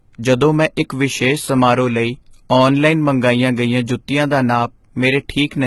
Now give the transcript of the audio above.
ਜਦੋਂ ਮੈਂ ਇੱਕ ਵਿਸ਼ੇਸ਼ ਸਮਾਰੋਹ ਲਈ ਔਨਲਾਈਨ ਮੰਗਾਈਆਂ ਗਈਆਂ ਜੁੱਤੀਆਂ ਦਾ ਨਾਪ ਮੇਰੇ ਠੀਕ